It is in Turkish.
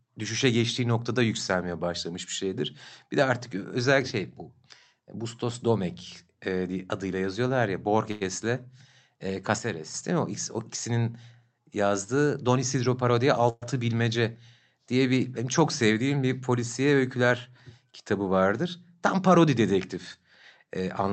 düşüşe geçtiği noktada yükselmeye başlamış bir şeydir. Bir de artık özel şey bu. Bustos Domek e, adıyla yazıyorlar ya Borges'le e, Caceres değil mi? O, o ikisinin yazdığı Don Isidro Parodi'ye Altı Bilmece diye bir benim çok sevdiğim bir polisiye öyküler kitabı vardır. Tam parodi dedektif e,